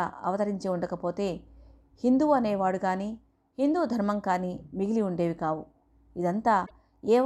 అవతరించి ఉండకపోతే హిందూ అనేవాడు కానీ హిందూ ధర్మం కానీ మిగిలి ఉండేవి కావు ఇదంతా ఏ